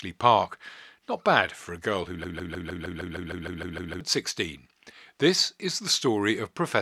Park. Not bad for a girl who left at 16. This is the story of Professor